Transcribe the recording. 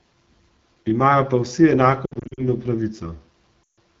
Imajo pa vsi enako volilno pravico!